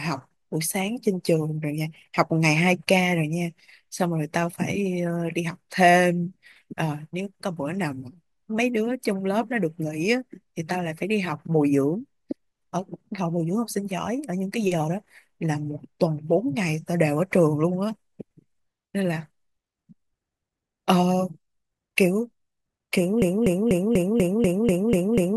học buổi sáng trên trường rồi nha Học một ngày hai k rồi nha Xong rồi tao phải ờ, đi học thêm Ờ, Nếu có bữa nào mà mấy đứa trong lớp nó được nghỉ á, Thì tao lại phải đi học bồi dưỡng ở Học bồi dưỡng học sinh giỏi Ở những cái giờ đó là một tuần 4 ngày tao đều ở trường luôn á Nên là ờ, kiểu kiểu thấy